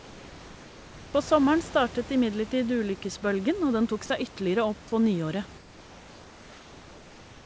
På sommeren startet imidlertid ulykkesbølgen, og den tok seg ytterligere opp på nyåret.